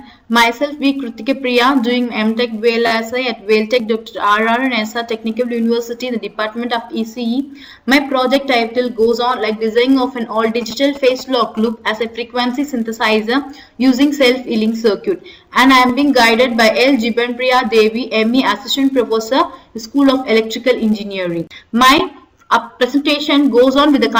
myself B. Kiruthika Priya doing MTech VLSI at VelTech Dr. R.R. Nessa Technical University in the Department of ECE. My project title goes on like design of an all-digital phase lock loop as a frequency synthesizer using self-healing circuit. And I am being guided by L. Jiban Devi, ME Assistant Professor, School of Electrical Engineering. My a presentation goes on with the